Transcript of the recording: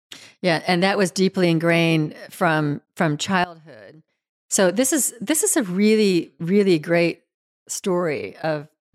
yeah and that was deeply ingrained from from childhood so this is this is a really really great story of